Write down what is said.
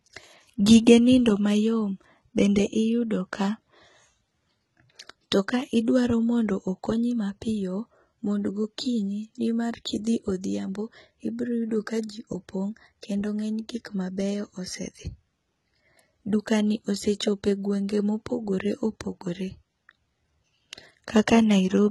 gige nindo mayom bende iyudo ka ,to ka idwaro mondo okonyo mapiyo mond gokinyi nimar kidhi odhiambo ibiro yudo ka jii opong kendo gik mabeyo osedhi. Dukani osechopo e gwenge ma opogore opogore kaka Nairobi,